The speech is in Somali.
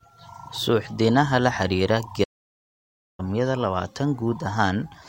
Suuxdinaha la xidhiidha koromosoomyada labatan guud ahaan